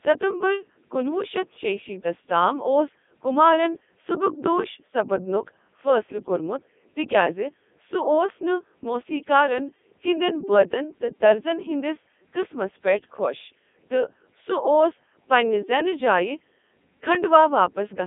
ستمبر کنوہ شٮ۪تھ ستِشیٖتھس تام اوس كمارن سُبكدوش سپدنُک فٲصلہٕ كوٚرت تہ كیٛاز سہ اوس نہٕ موسیكارن ہندین بٲتن تہٕ ترززن ہٕنٛدس قٕسمس پیٹھ خوٚش ، تہٕ سہ اوس پنٛنہِ زینہٕ جایہ كھانڈوا واپس